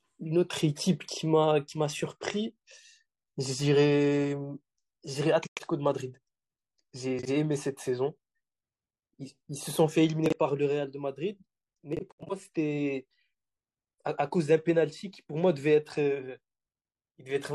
une autre équipe qui m'a, qui m'a surpris, je dirais, je dirais Atlético de Madrid. J'ai, j'ai aimé cette saison. Ils, ils se sont fait éliminer par le Real de Madrid, mais pour moi, c'était à, à cause d'un penalty qui, pour moi, devait être, euh, il devait être